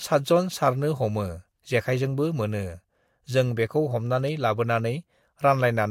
"सयजन-सातजन सारनो, हमो जेखाइजोंबो मोनो। जेों बेखौ हमनानै लाबोनानै रानलायनानै